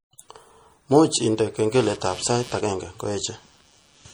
Muuch indene kengeletab sait agenge ngoeche